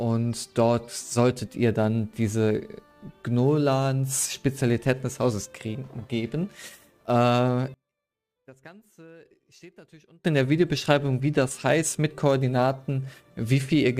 und dort solltet ihr dann diese Gnolans Spezialitäten des Hauses kriegen, geben. Äh, das Ganze steht natürlich unten in der Videobeschreibung, wie das heißt, mit Koordinaten, wie viel ihr